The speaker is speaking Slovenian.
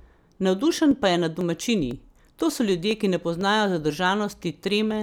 Navdušen pa je nad domačini: "To so ljudje, ki ne poznajo zadržanosti, treme,